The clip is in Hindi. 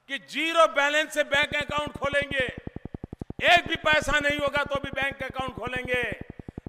कि जीरो बैलेंस से बैंक अकाउंट खोलेंगे एक भी पैसा नहीं होगा तो भी बैंक अकाउंट खोलेंगे